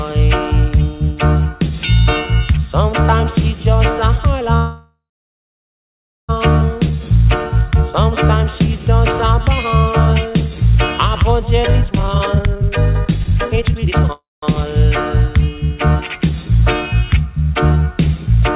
Sometimes she just a holler. Sometimes she does a ball. Our budget is small. It's really small.